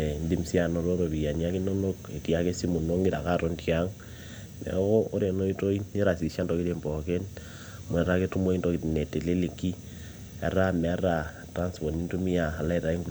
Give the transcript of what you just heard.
eh indim sii anoto iropiyiani ake inonok etii ake esimu ino ingira ake aton tiang neeku ore enoitoi nirasisha ntokitin pookin amu etaa ketmoyu intokitin teleleki etaa meeta transport nintumia alo aitai inkulie